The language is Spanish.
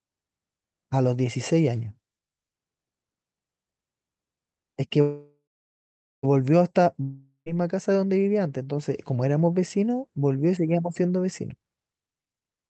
a los 16 años. Es que volvió hasta, misma casa donde vivía antes. Entonces, como éramos vecinos, volvió y seguíamos siendo vecinos.